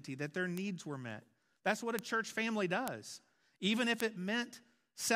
that their needs were met. That's what a church family does, even if it meant